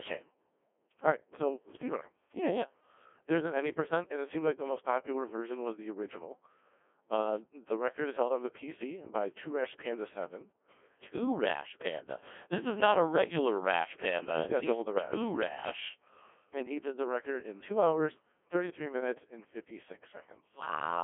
shame. All right. So speedrunning. Yeah, yeah. There's an any percent, and it seemed like the most popular version was the original. Uh, the record is held on the PC by Two Rash Panda 7 two rash panda. This is not a regular rash panda. He's got He's double the rash. Two rash. And he did the record in two hours, thirty three minutes, and fifty six seconds. Wow.